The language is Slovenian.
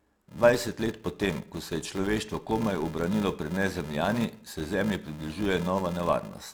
Dvajset let po tem, ko se je človeštvo komaj ubranilo pred Nezemljani, se Zemlji približuje nova nevarnost.